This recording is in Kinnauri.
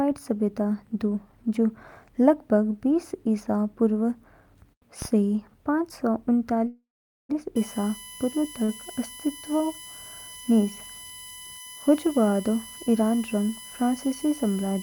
सभ्यता दो, जू लगभग बतीस ईसा पुर्व से पांच सौ उनतालीस ईसा पूर्व तक अस्तित्वऊ निज । हजू बादो, ईरान रंग फारसी साम्राज्यऊ